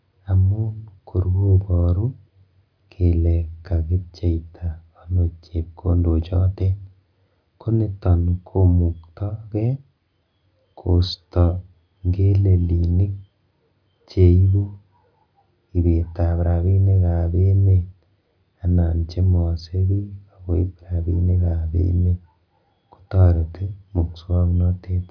amun kor koboru kele kakipcheita ano chepkondochotet konito komuktokee kosto ngelelinik cheibu ibetab rabinikab emet anan chemose bik ak koib rabinikab emet kotoreti muswoknotetab